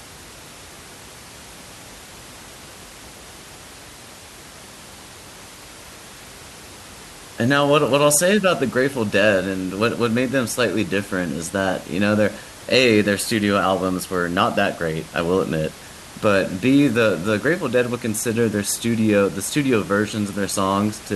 And now what what I'll say about the Grateful Dead and what what made them slightly different is that, you know, their A, their studio albums were not that great, I will admit. But B, the the Grateful Dead would consider their studio the studio versions of their songs to